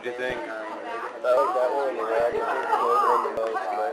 do you think? that one on the red, the pink wood won the most,